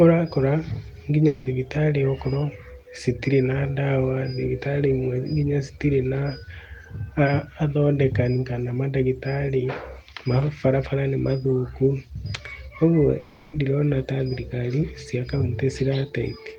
ũrakora nginya thibitarĩ okorwo citirĩ na ndawa, thibitarĩ imwe nginya citirĩ na athondekani kana mandagĩtarĩ, mabarabara nĩ mathũku. Koguo, ndirona ta thirikari cia kauntĩ cirateithia.